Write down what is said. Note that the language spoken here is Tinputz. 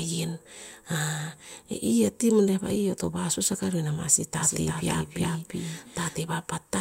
pahien. i a ti boneh va'i eo to vasus akah ro ama sih tateh vi'ah pi. Tateh vapa